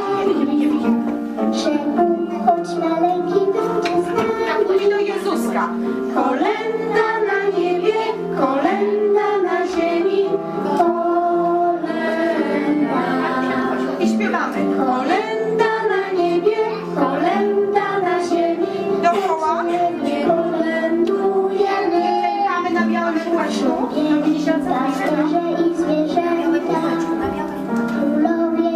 Choć do będzie do nami. Do Jezuska. Kolenda na niebie, kolenda Pasterze i zwierzęta, królowie